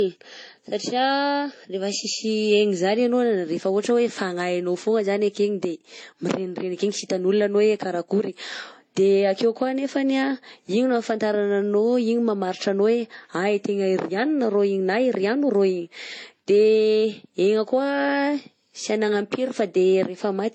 satria refa sisy aigny zagny anao de fa ohatra e fanahinao fôna zany ankeny de mirenireny akeny s'itan'olona anao hoe karakory, de ake koa nefany a igny no ahafatarana anao igny mamaritra anao hoe, ay tena ianona arô iny ry anona arô igny de aigna koa sy agnanampiry fa refa maty